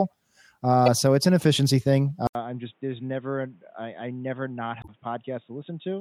Uh, so it's an efficiency thing. Uh, I'm just there's never I, I never not a podcast to listen to.